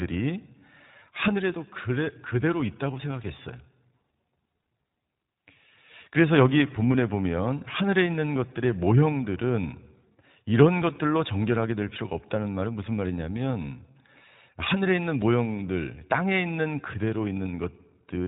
하늘에도 그래, 그대로 있다고 생각했어요. 그래서 여기 본문에 보면 하늘에 있는 것들의 모형들은 이런 것들로 정결하게 될 필요가 없다는 말은 무슨 말이냐면 하늘에 있는 모형들, 땅에 있는 그대로 있는 것들의